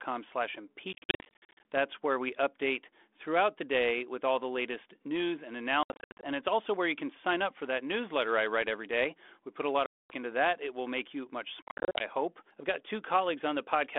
cnn.com/impeachment. That's where we update throughout the day with all the latest news and analysis, and it's also where you can sign up for that newsletter I write every day. We put a lot into that. It will make you much smarter, I hope. I've got two colleagues on the podcast